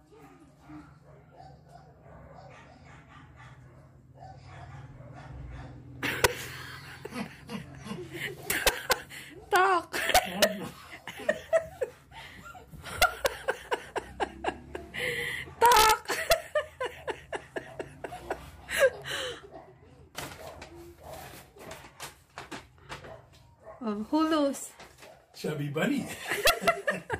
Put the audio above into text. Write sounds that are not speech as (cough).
(laughs) Talk. of Hulus. Chubby Bunny.